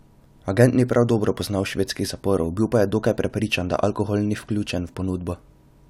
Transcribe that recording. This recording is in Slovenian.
Agent ni prav dobro poznal švedskih zaporov, bil pa je dokaj prepričan, da alkohol ni vključen v ponudbo.